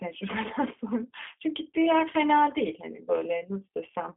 tecrübeden sonra. Çünkü gittiği yer fena değil. Hani böyle nasıl desem